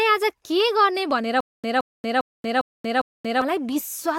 आज के गर्ने भनेर मलाई विश्वासै